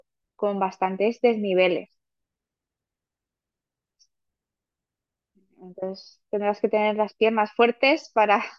con bastantes desniveles. Entonces tendrás que tener las piernas fuertes para